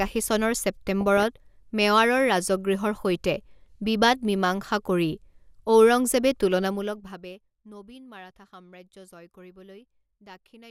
একাশী চনৰ ছেপ্টেম্বৰত মেৱাৰৰ ৰাজগৃহৰ সৈতে বিবাদ মীমাংসা কৰি ঔৰংজেবে তুলনামূলকভাৱে নবীন মাৰাঠা সাম্ৰাজ্য জয় কৰিবলৈ দাক্ষিণাত্যলৈ